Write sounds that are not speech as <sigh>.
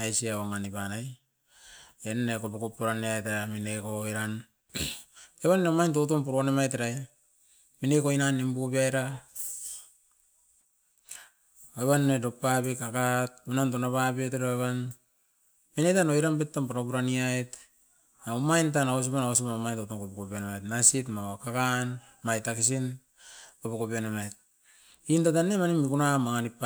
Isi o-omaini panai ena kopokop pura nevait eran mine ko eran. <noise> Evan omain toutun pura nevait eran mine ko enan nimpu pe era, ovan ne dop a rikaka unan tona babit era wan. Era tan oiran noit tam pura pura ni oit, omain tan ausop aus op omain tutou kop era naisit nou kakan omait takasin kopokop enan ait. Inda dane mani mikuna a mangi nip